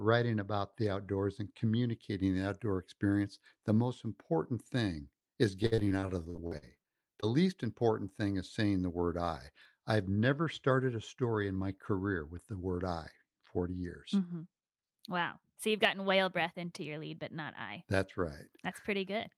writing about the outdoors and communicating the outdoor experience, the most important thing is getting out of the way. The least important thing is saying the word I. I've never started a story in my career with the word I, 40 years. Mm-hmm. Wow. So you've gotten whale breath into your lead, but not I. That's right. That's pretty good.